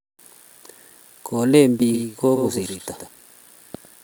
Ko lin biik kokosirto